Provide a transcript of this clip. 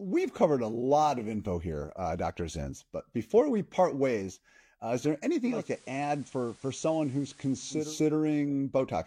we've covered a lot of info here, uh, Dr. Zins. But before we part ways, uh, is there anything else you'd like to add for, for someone who's considering Botox